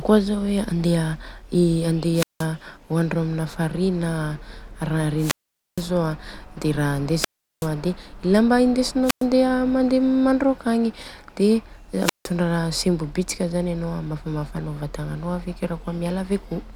Rakôa zô hoe andeha, iiiiandeha oandro amina farihy na renirano zô an de ra indesina an de lamba indesinô mandeha mande mandro akagny, De mitondra sembo bitika zany anô an amafanô vatagnanô rehefaa miala avekeo.